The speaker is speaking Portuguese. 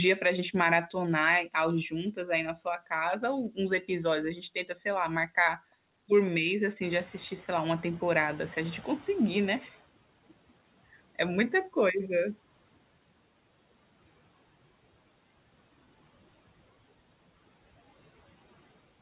dia pra gente maratonar ao juntas aí na sua casa ou uns episódios. A gente tenta, sei lá, marcar por mês, assim, de assistir, sei lá, uma temporada, se a gente conseguir, né? É muita coisa.